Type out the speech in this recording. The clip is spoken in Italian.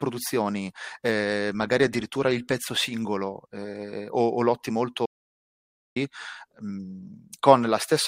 produzioni, eh, magari addirittura il pezzo singolo eh, o, o, lotti molto mh, mm, con la stessa